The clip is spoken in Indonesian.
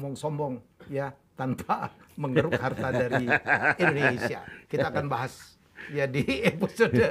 ngomong sombong ya tanpa mengeruk harta dari Indonesia. Kita akan bahas ya di episode